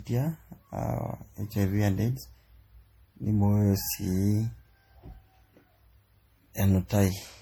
biitia aa HIV&AIDS nibooyo sii enutai